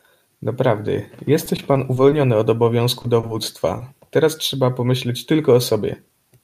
"Doprawdy, jesteś pan uwolniony od obowiązku dowództwa, teraz trzeba pomyśleć tylko o sobie."